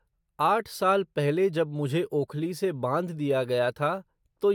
आठ साल पहले जब मुझे ओखली से बांध दिया गया था तो